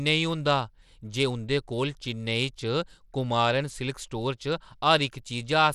नेईं होंदा जे उंʼदे कोल चेन्नई च कुमारन सिल्क स्टोर च हर इक चीजा